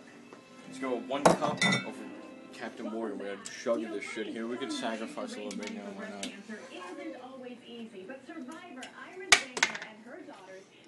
let's go one cup of Captain Morgan. We had to jug of this shit here. We could sacrifice a little bit now, why not? isn't always easy, but survivor and her daughters